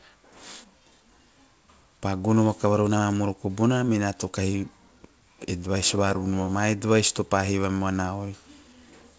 pa gono vaevuru na ma moroko bona me na to kahi, ma advise noma ana,